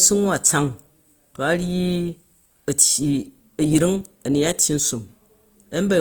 su nwwa tsang tpa ryyi a̱tyyi, a̱yring a̱nu ya tyyi nsam,